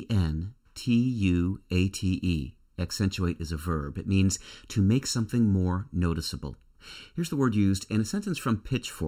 N T U A T E. Accentuate is a verb, it means to make something more noticeable. Here's the word used in a sentence from Pitchfork